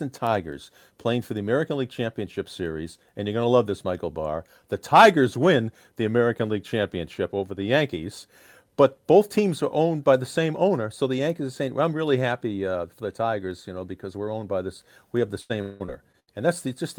and Tigers playing for the American League Championship Series, and you're going to love this, Michael Barr. The Tigers win the American League Championship over the Yankees, but both teams are owned by the same owner. So the Yankees are saying, well, "I'm really happy uh, for the Tigers, you know, because we're owned by this. We have the same owner." And that's the, just